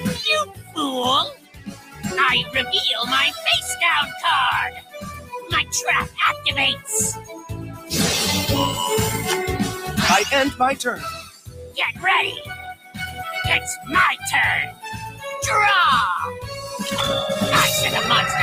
You fool! I reveal my face down card. My trap activates. I end my turn. Get ready. It's my turn. Draw! I set a monster